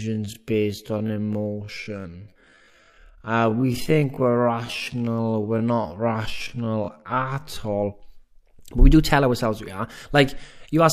based on emotion. Uh, we think we're rational, we're not rational at all. But we do tell ourselves we are. Like, you ask